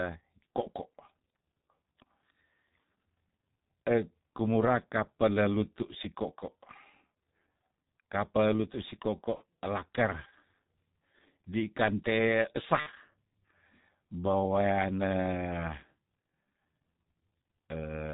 koko kumura ka pelelutu sikoko kapelutu sikoko elaker bi kante esah beweane